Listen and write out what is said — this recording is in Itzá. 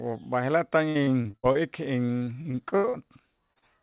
B'aje'laj tan inp'o'ik ink'u'